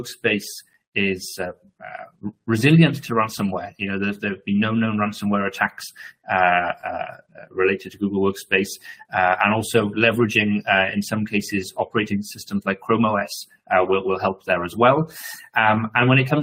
Workspace is uh, uh, resilient to ransomware. You know, there, there have been no known ransomware attacks uh, uh, related to Google Workspace, uh, and also leveraging, uh, in some cases, operating systems like Chrome OS will, will help there as well. Um, and when it comes